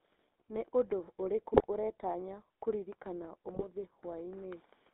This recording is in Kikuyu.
nĩ ũndũ ũrĩkũ ũretanya kũririkana ũmũthĩ hwaĩinĩ